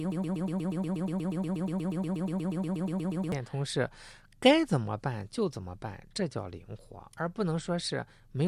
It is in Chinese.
灵变通是。该怎么办就怎么办，这叫灵活，而不能说是没